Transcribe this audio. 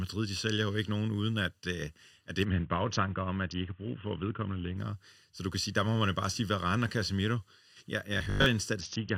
Madrid, de sælger jo ikke nogen uden at, at det med en bagtanke om, at de ikke har brug for vedkommende længere. Så du kan sige, der må man jo bare sige, hvad og Casemiro, jeg, jeg hørte en statistik, jeg